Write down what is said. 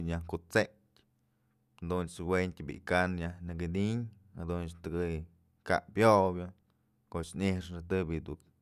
nyak kut'setnë dunt's wentyë bi'i kan nyak nëkëni'in, jaduch tëkëy kapyobyë koch nyxnë të bi'i dun